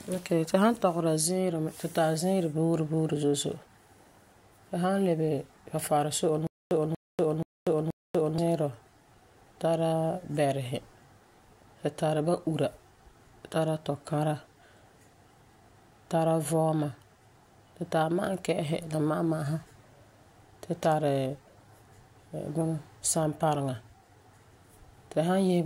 Okay, tu san tɔgera ziirɔ me tu tari Ziirɔ buuri buuri zo'e zo'e. Tu san lebe Farefari so'olum ziirɔ, tara bɛresi. Tu tari ba-ura, tara tokãra. Tara vɔɔma. Tu tari ma'akɛ'ɛsi la ma'ama'asa. Tu tari sampareŋa. Tu san yese